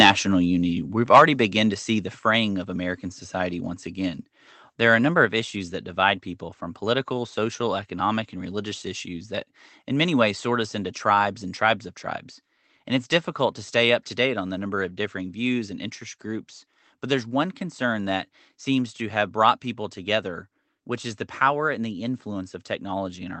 national unity, we've already begun to see the fraying of American society once again. There are a number of issues that divide people, from political, social, economic, and religious issues that, in many ways, sort us into tribes and tribes of tribes. And it's difficult to stay up to date on the number of differing views and interest groups. But there's one concern that seems to have brought people together which is the power and the influence of technology in our